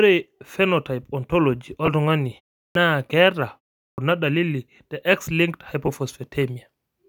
Ore Phenotype Ontology oltung'ani naa keeta kuna dalili te X linked hypophosphatemia.